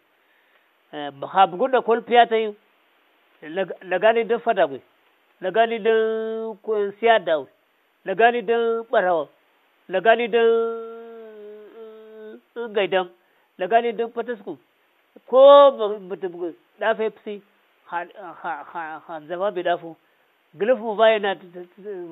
aya ha bugun-nda kol piyatayu la-lagali daŋ fadagwe, lagali daŋ-kuor-siya dave, lagali daŋ ɓarawa, lagali daŋ ŋ-ŋ-ŋ gaidam, lagali daŋ potiskum, ko-b-met bəgo ɗafi pəsi, haɗ-ha-ha-ha dzava bi ɗafu, gəlaf muvayi na t-t